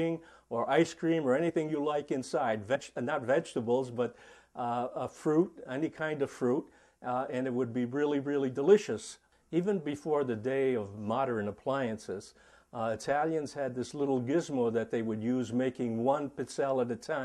or ice cream or anything you like inside, Veg not vegetables, but uh, a fruit, any kind of fruit, uh, and it would be really, really delicious. Even before the day of modern appliances, uh, Italians had this little gizmo that they would use making one pizzelle at a time.